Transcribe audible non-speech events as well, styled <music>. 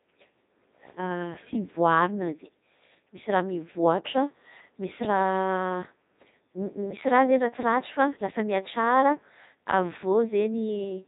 <hesitation> Fivoaran̈a izen̈y misy raha mivoatra misy raha misy raha izen̈y ratsiratsy fa lasa mihatsara. Avy eo izen̈y